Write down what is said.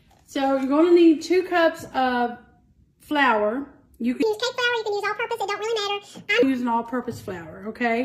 So you're gonna need two cups of flour. You can use cake flour, you can use all-purpose, it don't really matter. I'm using all-purpose flour, okay?